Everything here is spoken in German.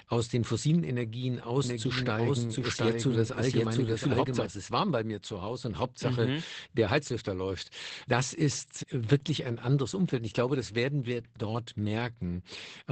aus den fossilen Energien auszusteigen, ist jetzt so das allgemeine Gefühl, Hauptsache es ist warm bei mir zu Hause und Hauptsache mhm. der Heizlüfter läuft. Das ist wirklich ein anderes Umfeld. Ich glaube, das werden wir dort merken,